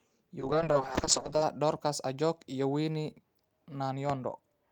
Uganda waxaa ka socda Dorcus Ajok iyo Winnie Nanyondo.